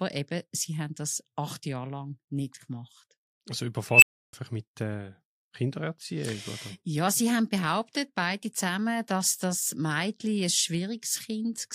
eben, sie haben das acht Jahre lang nicht gemacht. Also Überforderung einfach mit der Kindererziehung, oder? Ja, sie haben behauptet, beide zusammen, dass das Mädchen ein schwieriges Kind